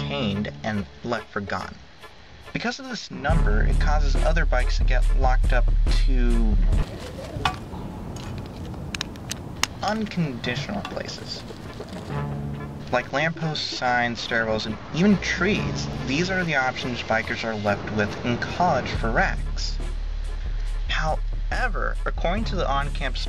chained and left for gone. Because of this number, it causes other bikes to get locked up to unconditional places. Like lampposts, signs, stairwells, and even trees, these are the options bikers are left with in college for racks. However, according to the on-campus